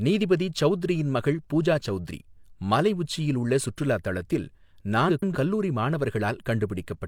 நீதிபதி சவுத்ரியின் மகள் பூஜா சௌத்ரி, மலை உச்சியில் உள்ள சுற்றுலா தளத்தில் நான்கு கல்லூரி மாணவர்களால் கண்டுபிடிக்கப்பட்டார்.